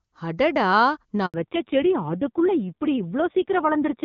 அடடா! நான் வச்ச செடி அதுக்குள்ளே இப்படி இவ்ளோ சீக்கிரம் வளர்ந்துருச்சே